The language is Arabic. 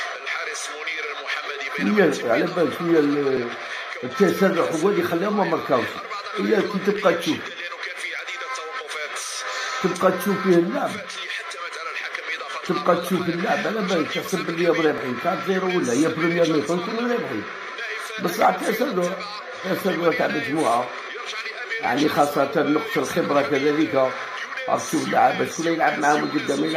هي على بالك هي التسرع هو اللي خلاهم ما مركاوش هي كي تبقى تشوف تبقى تشوف فيه اللعب تبقى تشوف اللعب على بالك تحسب باللي رابحين 4 زيرو ولا هي بريمير ليغ كلهم رابحين بس عاد تسرع تاثرنا تاع مجموعه يعني خاصة نقص الخبرة كذلك عرفت شوف اللعابة شكون يلعب معاهم قدام